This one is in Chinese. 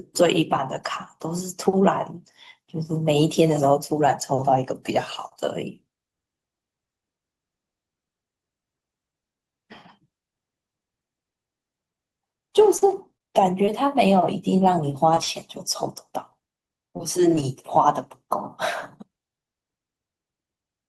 最一般的卡，都是突然就是每一天的时候突然抽到一个比较好的而已。就是感觉它没有一定让你花钱就抽得到，或是你花的不够。